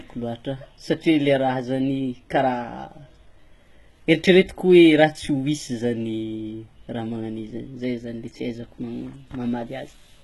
loatra le raha kara eritreretiko hoe raha tsy hoisy zany raha magnan'io zany zay zany le tsy ahaizako mamaly azy.